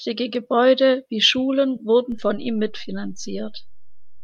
wichtige Gebäude wie Schulen wurden von ihm mitfinanziert.